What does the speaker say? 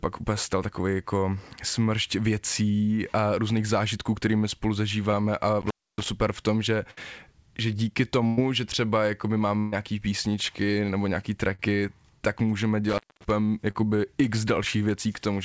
pak úplně stal takový jako smršť věcí a různých zážitků, kterými spolu zažíváme a super v tom, že že díky tomu, že třeba jako my máme nějaký písničky nebo nějaký tracky, tak můžeme dělat úplně jakoby x dalších věcí k tomu, že